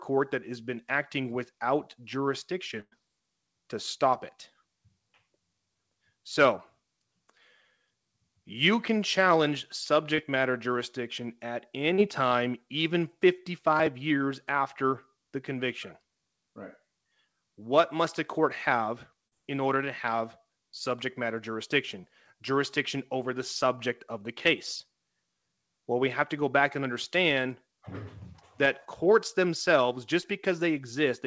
court that has been acting without jurisdiction to stop it. So you can challenge subject matter jurisdiction at any time, even 55 years after the conviction. What must a court have in order to have subject matter jurisdiction? Jurisdiction over the subject of the case. Well, we have to go back and understand that courts themselves, just because they exist, they